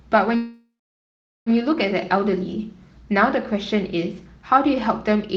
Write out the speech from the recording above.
but when you look at the elderly now the question is how do you help them to